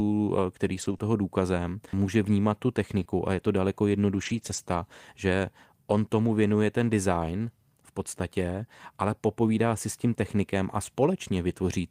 eh, které jsou toho důkazem, může vnímat tu techniku a je to daleko jednodušší cesta, že on tomu věnuje ten design, podstatě, ale popovídá si s tím technikem a společně vytvoří